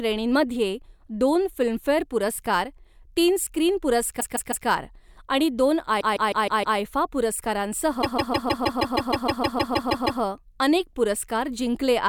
श्रेणींमध्ये दोन फिल्मफेअर पुरस्कार, तीन स्क्रीन पुरस्कार आणि दोन आयफा पुरस्कारांसह अनेक पुरस्कार जिंकले